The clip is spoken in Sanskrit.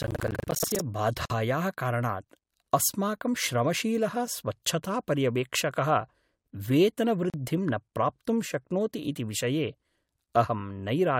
वित्तसंकल्पस्य बाधायाः कारणात् अस्माकं श्रमशीलः स्वच्छतापर्यवेक्षकः वेतनवृद्धिं न प्राप्तुं शक्नोति इति विषये अहं